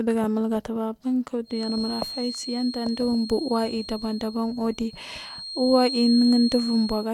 ɗuga mul gatamar abank ɗunyar afaik yanɗa vubur buuu aiyi ɗaban ɗaban udi uu ayi ɗubur buu aga